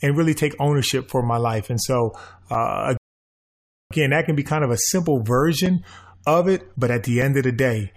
and really take ownership for my life. And so, uh, again, that can be kind of a simple version of it, but at the end of the day,